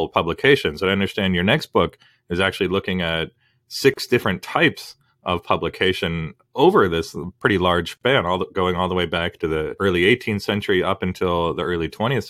publications. And I understand your next book is actually looking at six different types of publication over this pretty large span, all the, going all the way back to the early 18th century up until the early 20th